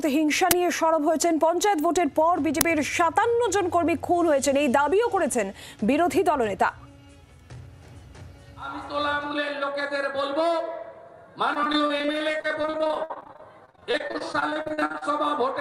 হিংসা নিয়ে সরব হয়েছেন পঞ্চায়েত ভোটের পর বিজেপির সাতান্ন জন কর্মী খুন হয়েছেন এই দাবিও করেছেন বিরোধী দলনেতা আমি তোলামূলের লোকেদের বলবো মাননীয় এমএলএ কে বলবো একুশ সালে বিধানসভা ভোটের